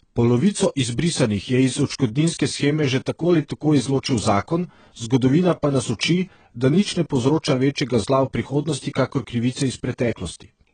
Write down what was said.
Polovico izbrisanih je iz odškodninske sheme že tako ali tako izločil zakon, zgodovina pa nas uči, da nič ne povzroča večjega zla v prihodnosti kakor krivice iz preteklosti.